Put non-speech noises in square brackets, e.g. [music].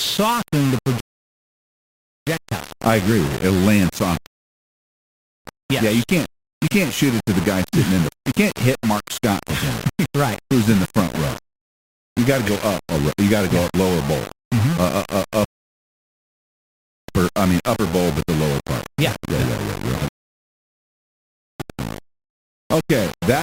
soften the projectile. I agree with you. It'll land softly. Yes. Yeah, you can't you can't shoot it to the guy sitting in the you can't [laughs] hit Mark Scott with one. [laughs] right. Who's in the front row. You got to go up. A, you got to go yeah. up lower bowl. Mm-hmm. Uh, uh, uh, upper I mean upper bowl but the lower part. Yeah. Yeah, yeah, yeah. yeah you're 100% right. Okay, that